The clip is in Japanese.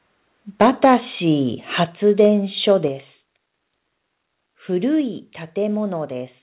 バタシー発電所です。古い建物です。